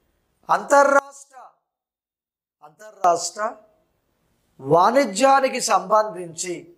అంతర్రాష్ట్ర అంతర్రాష్ట్ర వాణిజ్యానికి సంబంధించి